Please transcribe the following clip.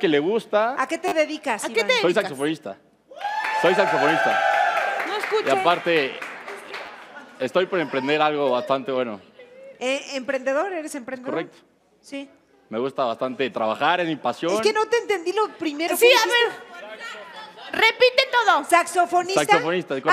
que le gusta. ¿A qué te dedicas? Soy saxofonista. Soy saxofonista. No escucho. Y aparte, estoy por emprender algo bastante bueno. Eh, ¿Emprendedor? ¿Eres emprendedor? Correcto. Sí. Me gusta bastante trabajar, es mi pasión. Es que no te entendí lo primero. Sí, a ver. Repite todo. Saxofonista. Saxofonista, correcto.